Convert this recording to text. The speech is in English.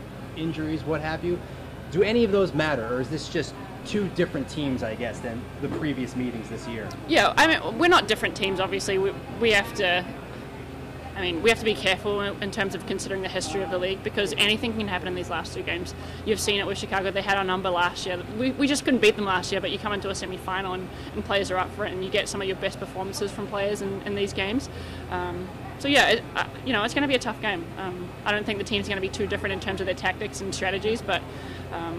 injuries, what have you. Do any of those matter, or is this just two different teams, I guess, than the previous meetings this year. Yeah, I mean, we're not different teams, obviously. We, we have to I mean, we have to be careful in terms of considering the history of the league because anything can happen in these last two games. You've seen it with Chicago; they had our number last year. We, we just couldn't beat them last year, but you come into a semi-final and, and players are up for it, and you get some of your best performances from players in, in these games. Um, so yeah, it, uh, you know, it's going to be a tough game. Um, I don't think the team's going to be too different in terms of their tactics and strategies, but um,